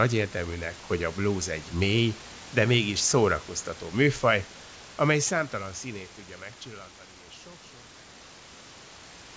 nagyértelműnek, hogy a blues egy mély, de mégis szórakoztató műfaj, amely számtalan színét tudja megcsillantani és sok-sok zenei műfaj alapja.